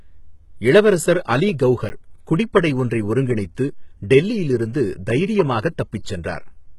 இளவரசர் அலி கௌஹர் குடிப்படை ஒன்றை ஒருங்கிணைத்து டெல்லியில் இருந்து தைரியமாகத் தப்பிச் சென்றார்.